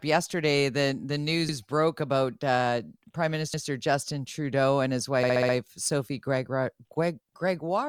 yesterday, the, the news broke about uh, Prime Minister Justin Trudeau and his wife Sophie Gregoire, Gregoire